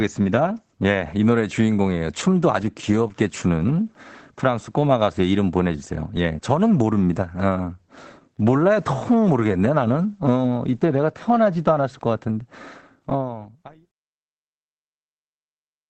들어보겠습니다. 예, 이 노래 주인공이에요. 춤도 아주 귀엽게 추는 프랑스 꼬마 가수의 이름 보내주세요. 예, 저는 모릅니다. 어. 몰라요. 통 모르겠네, 나는. 어, 이때 내가 태어나지도 않았을 것 같은데. 어, 아, 이런 사람이 있었어요. 나는 그냥, 그냥 보고 읽는